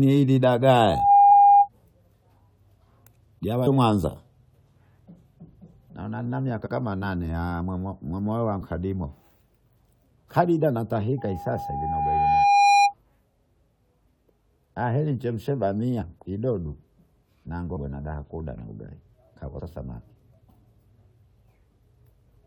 hili daga yabadomwanza naona na miaka kama nane moyowangukadimo kadidanakahikaisasa ivenogahimoto na heli nichemshe ugali idodonangogo naguda na ugali kakosa zamani.